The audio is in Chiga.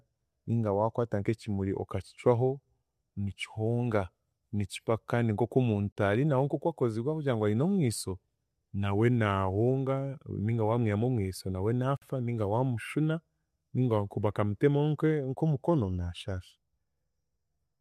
ninga waakwata nk'ekimuri okakicwaho nikihonga nikifa kandi nk'oku omuntu ari, nawe nk'okwakozigwe ahabw'okugira ngu aine omwiso, nawe naahonga ninga waamwihamu omwiso nawe naafa ninga waamushuna ninga wa- bakamutemaho nke- nk'omukono naashaasha.